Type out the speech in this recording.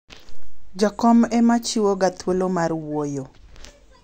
jakom ema chiwo ga thuolo mar wuoyo